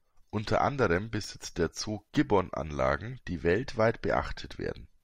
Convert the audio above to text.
Unter anderem besitzt der Zoo Gibbon-Anlagen, die weltweit beachtet werden.